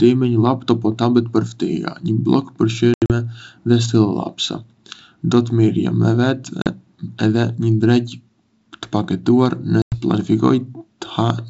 time një laptop o tablet për fëtiga, një bllok për shënime, dhe stilolapsa. Do të merrja me vete edhe një drekë të paketuar planifikoj të ha